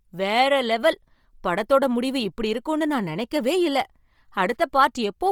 வேற லெவல்! படத்தோட முடிவு இப்படி இருக்கும்னு நான் நினைக்கவே இல்ல. அடுத்த பார்ட் எப்போ